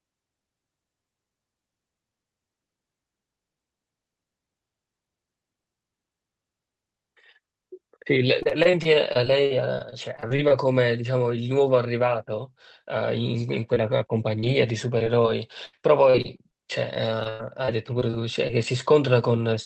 Sì, le- le- lei, vi- eh, lei, eh, cioè, arriva come diciamo, il nuovo arrivato eh, in, in quella compagnia di supereroi, però poi cioè, eh, hai detto pure tu cioè, che si scontra con questa